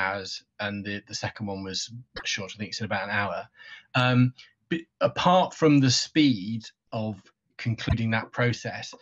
hours, and the the second one was much shorter. I think it's about an hour. Um, but apart from the speed of concluding that process,